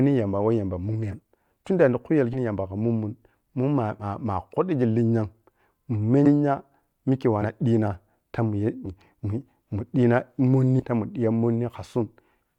yamba weh yamba munghe mun. Tundakuyu khe mi yamba kha mummun mun ma-ma kudija linya mun lenyi linya mikhe wanna ɓina ta ye mu mu mudina monni tamun diya monni kasun